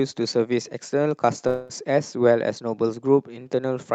use to service external customers as well as Nobles Group internal freight